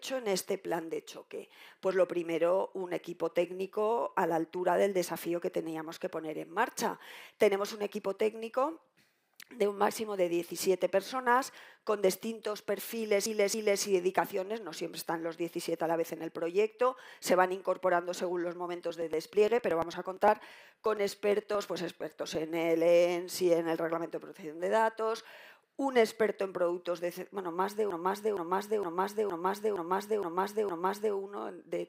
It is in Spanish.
en este plan de choque? Pues lo primero, un equipo técnico a la altura del desafío que teníamos que poner en marcha. Tenemos un equipo técnico de un máximo de 17 personas con distintos perfiles y dedicaciones, no siempre están los 17 a la vez en el proyecto, se van incorporando según los momentos de despliegue, pero vamos a contar con expertos, pues expertos en el ENSI, en el reglamento de protección de datos, un experto en productos, de, bueno, más de uno, de